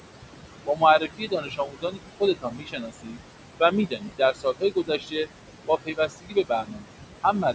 با معرفی دانش آموزانی که خودتان میشناسید و میدانید در سالهای گذشته با پیوستگی به برنامه هم